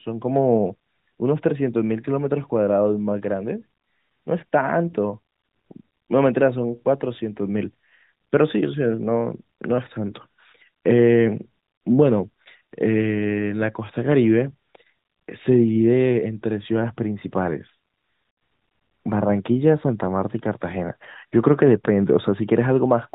Son como unos trescientos mil kilómetros cuadrados más grandes. No es tanto. No, mentira, son cuatrocientos mil. Pero sí, o sea, no, no es tanto. Eh, bueno, eh, la costa Caribe se divide en tres ciudades principales. Barranquilla, Santa Marta y Cartagena. Yo creo que depende, o sea, si quieres algo más